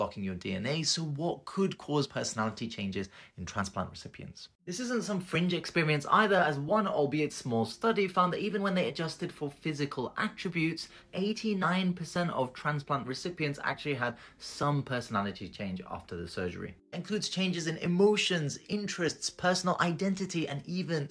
blocking your DNA. So, what could cause personality changes in transplant recipients? This isn't some fringe experience either, as one albeit small study found that even when they adjusted for physical attributes, 18 Nine percent of transplant recipients actually had some personality change after the surgery. It includes changes in emotions, interests, personal identity, and even